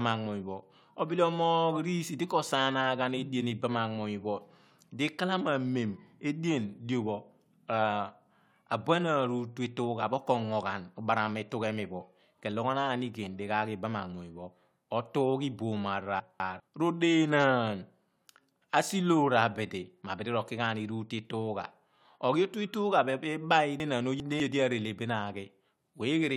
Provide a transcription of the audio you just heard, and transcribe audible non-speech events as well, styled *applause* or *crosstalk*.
n amung pho buo obile omoogh riisi di ko saa naa ghan edien ibaam amuny pho di kalamoor ameam edien diopho po *hesitation* abuen aruutu ituugha pho ko ongo ghan obaraam itughemi pho kelogho naan ni igey ḏighaagh ibaam aamuuny pho otungha iboom afraar roḏeenaan asiloor abidi mo abidi rokighaani ruutu ituugha oghiotu ituugh pho pio̱ ima iḏeenaan oye di a r`eele bin aghi eeghe di